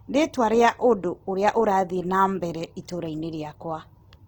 Rĩtwa rĩa undu ũrĩa ũrathiĩ na mbere itũra-inĩ rĩakwa .